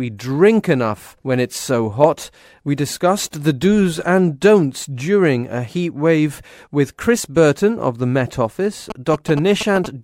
we drink enough when it's so hot. We discussed the do's and don'ts during a heat wave with Chris Burton of the Met Office, Dr. Nishant